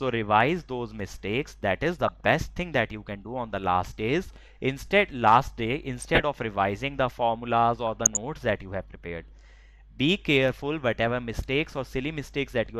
so revise those mistakes. That is the best thing that you can do on the last days. Instead, last day, instead of revising the formulas or the notes that you have prepared. Be careful whatever mistakes or silly mistakes that you